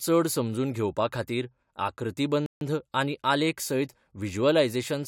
चड समजून घेवपा खातीर आकृतीबंध आनी आलेख सयत व्हिज्युअलायझेशन